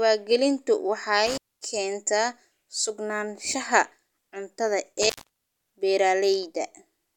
Diiwaangelintu waxay keentaa sugnaanshaha cuntada beeralayda.